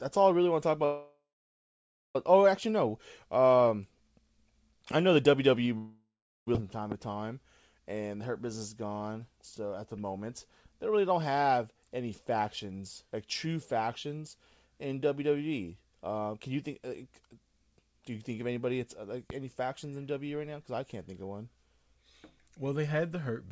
that's all I really want to talk about. Oh, actually, no. Um, I know the WWE really time to time, and the Hurt Business is gone. So at the moment, they really don't have any factions like true factions in WWE. Uh, um, can you think? Uh, do you think of anybody? It's uh, like any factions in WWE right now? Because I can't think of one. Well, they had the Hurt